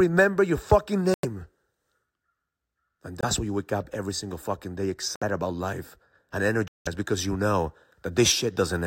remember your fucking name. And that's why you wake up every single fucking day excited about life and energized because you know that this shit doesn't